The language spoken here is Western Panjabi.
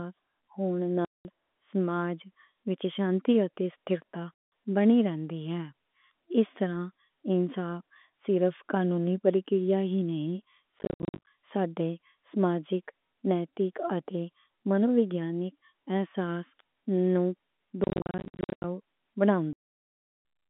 ہون سماج وچ شانتی اتے استھرتھا بنی رہندی ہے۔ اس طرح انصاف صرف قانونی پرکریا ہی نہیں سگون ساڈے سماجک، نیتک اتے منوگیانک احساس نوں ڈونگا جوڑاؤ بناؤن